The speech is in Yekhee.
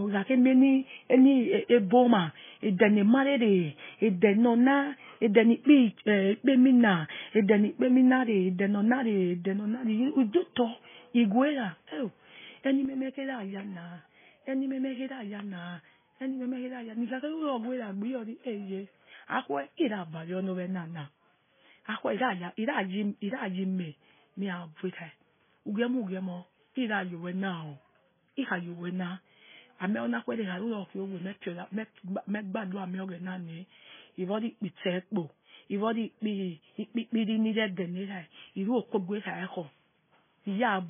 o ikhake mie eni ebo mah edenu emarere ederar ede oba edeni kpe edenorna edenikp minare edenomara edenornareidetor iwera eho enumeme khera yana enumemekh ereyana khakheu ruror weh ragbe iyori eyeh gue inavare oni owenana akuwe ira yi ime irayi ime meravoira ugiemor ugiemor irayowena o ikhay orurena ami onu akuwe ra iraruro khiowe meh fiora mhe gbadus mior oghene nana ivori ikpitwe kpo ovori ikpikpi ri nira general irue okogha era akhor iravoirah